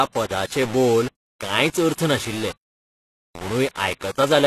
पदाचे बोल कांयच अर्थ नाशिल्ले, कोणूय आयकता जाल्यारूय